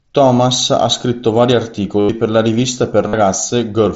Thomas ha scritto vari articoli per la rivista per ragazze